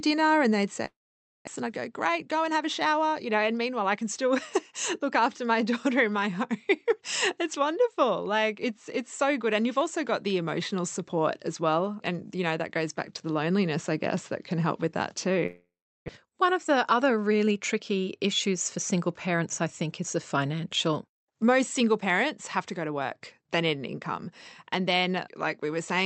dinner? And they'd say, And I'd go, great, go and have a shower, you know. And meanwhile, I can still look after my daughter in my home. it's wonderful. Like, it's, it's so good. And you've also got the emotional support as well. And, you know, that goes back to the loneliness, I guess, that can help with that too. One of the other really tricky issues for single parents, I think, is the financial most single parents have to go to work. They need an income. And then, like we were saying,